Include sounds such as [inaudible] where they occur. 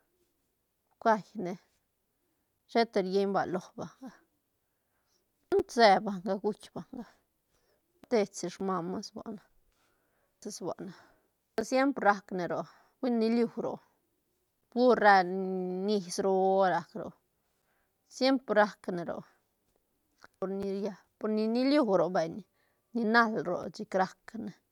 bcaine sheta rieñ balo banga pront se banga guitk banga te si smama sua na- sua na siempr rac ne roc hui niliu roc pur ra [hesitation] nis roo rac roc siempr rac ne roc por ni riab por ni niliu roc vay ni nal roc chic rac ne.